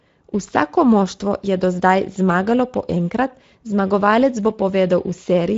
Vsako moštvo je do zdaj zmagalo po enkrat, zmagovalec bo povedel v seriji.